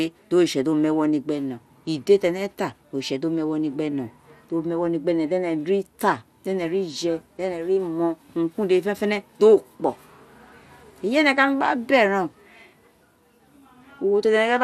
we, di o mu ewo ni gbere, idi ti ene oritse do mu ewo ni gben, di ene ri fa, di ene ti ja, di ene ri mo urun ki urun dede fẹnrfẹnẹ, do kpo eyi ene who gba bẹ rem, urun ti a no gba